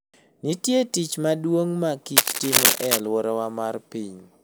Nitie tich maduong' makich timo e alwora mar piny.